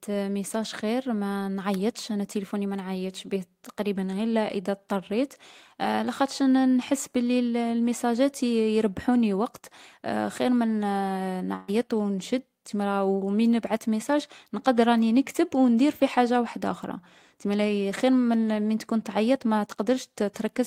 ميساج خير، ما نعيّطش. أنا تلفوني ما نعيّطش بيه تقريبا غي لّا إذا اضطريت، لاخاطش، نـ نحس بلي الميساجات يـ يربحوني وقت، خير ما نـ نعيّط و نشد. تسمالا و من نبعت ميساج، نقد راني نكتب و ندير في حاجة وحداخرا. تسمالا خير ما نـ من تكون تعيط ما تقدرش تـ تركز